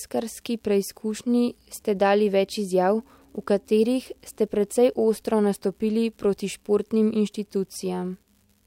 deskarski preizkušnji ste dali več izjav, v katerih ste precej ostro nastopili proti športnim inštitucijam.